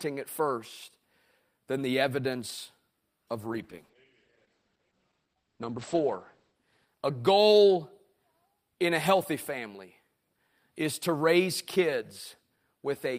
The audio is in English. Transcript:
at first than the evidence of reaping. Number four, a goal in a healthy family is to raise kids with a